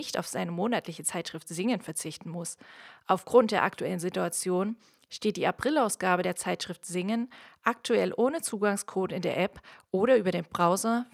nicht auf seine monatliche Zeitschrift Singen verzichten muss. Aufgrund der aktuellen Situation steht die Aprilausgabe der Zeitschrift Singen aktuell ohne Zugangscode in der App oder über den Browser